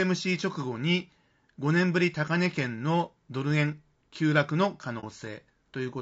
FOMC 直後に5年ぶり高値圏のドル円急落の可能性というこ